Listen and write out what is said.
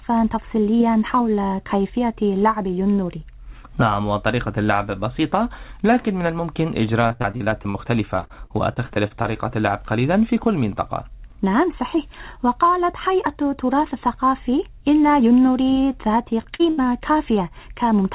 تفصيليا حول كيفية لعب يونوري نعم وطريقة اللعب بسيطة لكن من الممكن إجراء تعديلات مختلفة وتختلف طريقة اللعب قليلا في كل منطقة نعم صحيح وقالت هيئة التراث الثقافي إن ينوري ذات قيمة كافية